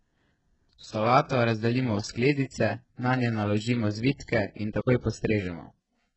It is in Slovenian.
Solato razdelimo v skledice, nanjo naložimo zvitke in takoj postrežemo.